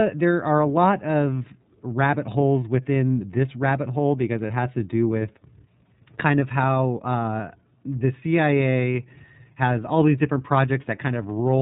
there are a lot of rabbit holes within this rabbit hole because it has to do with kind of how uh, the CIA has all these different projects that kind of roll